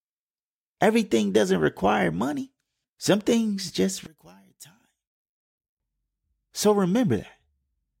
Everything doesn't require money. Some things just require time. So remember that.